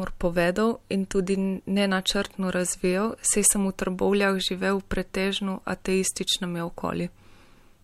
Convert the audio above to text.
povedal in tudi ne načrtno razvijal, saj sem v Trbovljah živel v pretežno ateističnem okolju.